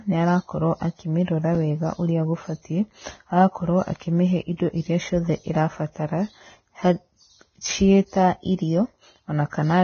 nĩarakorwo akĩmĩrora wega ũrĩa gũbatiĩ, agakorwo akĩmĩhe indo iria ciothe ĩrabatara, ciĩta irio ona kana